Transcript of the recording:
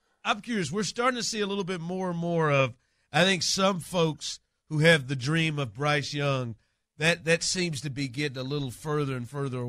I am curious. We're starting to see a little bit more and more of. I think some folks who have the dream of Bryce Young that that seems to be getting a little further and further